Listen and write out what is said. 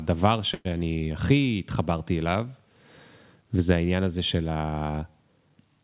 לדבר שאני הכי התחברתי אליו, וזה העניין הזה של ה,